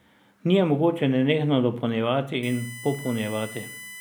Ni je mogoče nenehno dopolnjevati in popolnjevati.